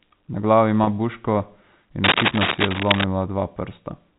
Na glavi ima buško in očitno si je zlomila dva prsta.